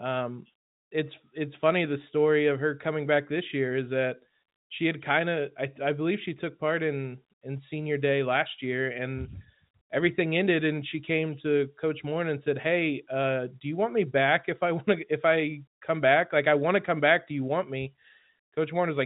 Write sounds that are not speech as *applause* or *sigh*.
Um, it's it's funny the story of her coming back this year is that she had kind of I, I believe she took part in in senior day last year and everything ended and she came to coach Moren and said, "Hey, uh, do you want me back if I *laughs* want to if I come back? Like I want to come back, do you want me?" Coach Moren was like,